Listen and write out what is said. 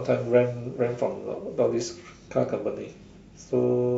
sometimes rent rent from this car company so